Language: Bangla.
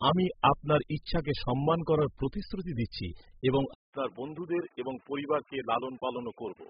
আমি আপনার ইচ্ছাকে সম্মান করার প্রতিশ্রুতি দিচ্ছি এবং আপনার বন্ধুদের এবং পরিবারকে লালন পালনও করব।